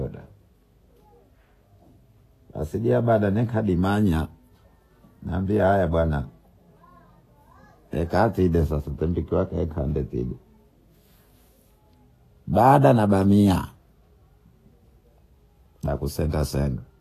asidebaja deka lumanya bada na bamia nakusengasenga